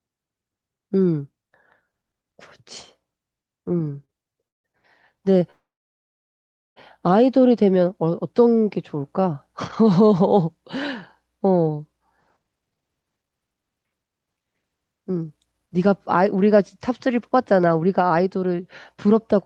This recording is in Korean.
음, 그렇지. 음. 근데 아이돌이 되면 어, 어떤 게 좋을까? 어. 응. 네가 아이 우리가 탑3 뽑았잖아. 우리가 아이돌을 부럽다고